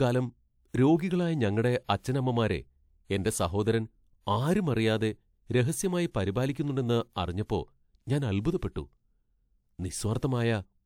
കാലം രോഗികളായ ഞങ്ങടെ അച്ഛനമ്മമാരെ എന്റെ സഹോദരൻ ആരും അറിയാതെ രഹസ്യമായി പരിപാലിക്കുന്നുണ്ടെന്ന് അറിഞ്ഞപ്പോ ഞാൻ അത്ഭുതപ്പെട്ടു. നിസ്വാർത്ഥമായ